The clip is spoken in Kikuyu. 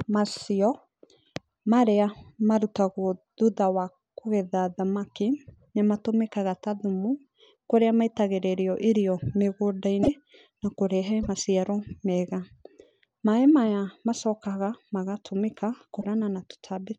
macio marĩa marutagwo thutha wa kũgetha thamaki, nĩmatũmĩkaga ta thumu kũrĩa maitagĩrĩrio irio mĩgũnda-inĩ, na kũrehe maciari mega. Maĩ maya macokaga kũhũrana na tũtambi